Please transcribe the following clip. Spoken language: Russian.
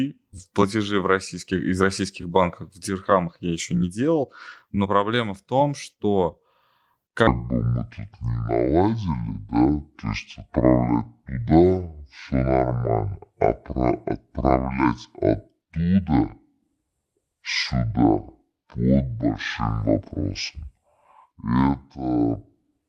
платежи в российских, из российских банков в дирхамах я еще не делал, но проблема в том, что как бы мы тут не наладили, да, то есть отправлять туда все нормально, а про отправлять оттуда сюда под большим вопросом. И это